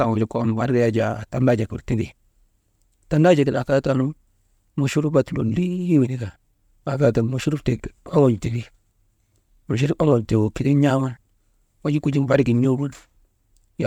taanu wujaa kokon barik yak jaa tallaajak wir tindi, tallaajak gin akaataanu mochurubat lolii windika, akatan mochrub tek oŋon̰ tindi, mochorub oŋon̰ tiigu n̰aaman wujaa kujinin barik gin n̰ogun yaa